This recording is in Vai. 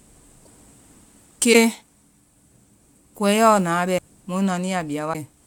keeɛe, kɔiyɛ ɔ naa bɛ, mɔɛ nu anui yaa biya wa